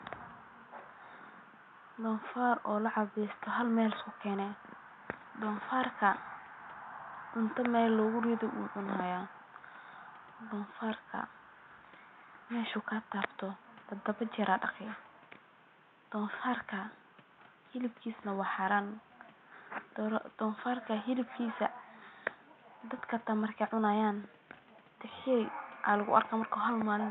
donfaar oo la carbiyeste oo hal meel lisku Keene, dofarka meesha uu kaa taabto tadaba jeer ayaa ladaqaa, hilibkaas waa xaaran, wax ka